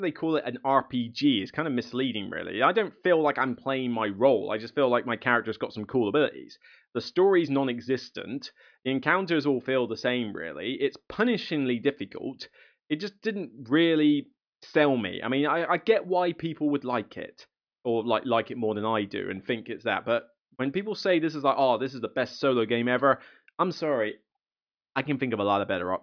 they call it an RPG is kind of misleading, really. I don't feel like I'm playing my role, I just feel like my character's got some cool abilities. The story's non existent, the encounters all feel the same, really. It's punishingly difficult. It just didn't really sell me. I mean, I, I get why people would like it or like like it more than I do and think it's that. But when people say this is like, oh, this is the best solo game ever, I'm sorry, I can think of a lot of better